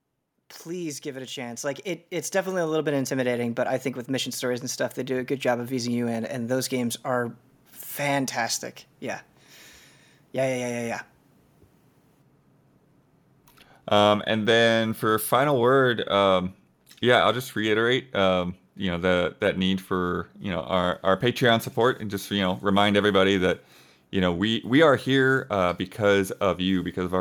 please give it a chance. Like, it, it's definitely a little bit intimidating, but I think with mission stories and stuff, they do a good job of easing you in. And those games are fantastic. Yeah. Yeah, yeah, yeah, yeah, yeah. Um, and then for final word, um, yeah, I'll just reiterate. Um, you know the that need for you know our, our patreon support and just you know remind everybody that you know we we are here uh, because of you because of our